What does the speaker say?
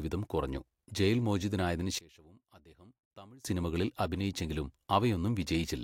ജീവിതം കുറഞ്ഞു, ജയിൽ മോചിതനായതിന് ശേഷവും അദ്ദേഹം തമിഴ് സിനിമകളിൽ അഭിനയിച്ചെങ്കിലും അവയൊന്നും വിജയിച്ചില്ല.